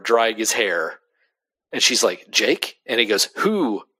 drying his hair, and she's like, "Jake," and he goes, "Who